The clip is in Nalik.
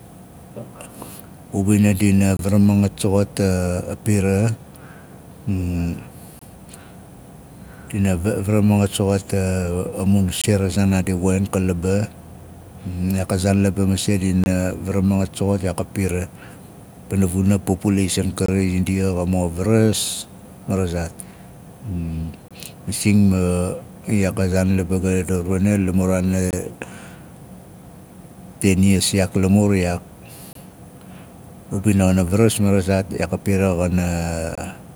a ubinga dina varamangat soxof iyaak a pira dina varamangat pana mun se ra zaan naadi woxin ka laba iyaak a pira pana vuna iyaak a populeisan sindia xari xa mo varas marazaat masing ma iyaak a zaanlaba gana dador wana iyaak la muraana ten iyas a ubina xana varas marazaat iyaak a pira